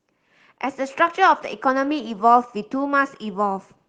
as the structure of the economy evolve we too must evolve